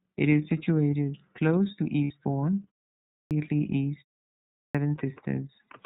It is situated close to Eastbourne, immediately east Seven Sisters.